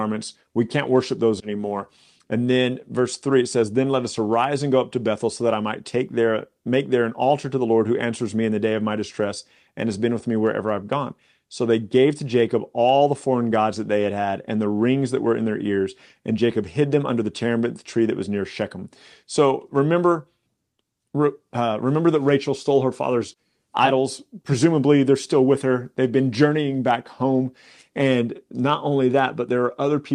garments. We can't worship those anymore. And then verse 3 it says, Then let us arise and go up to Bethel, so that I might take there, make there an altar to the Lord who answers me in the day of my distress and has been with me wherever I've gone. So they gave to Jacob all the foreign gods that they had had and the rings that were in their ears, and Jacob hid them under the terebinth tree that was near Shechem. So remember, uh, remember that Rachel stole her father's idols. Presumably, they're still with her. They've been journeying back home. And not only that, but there are other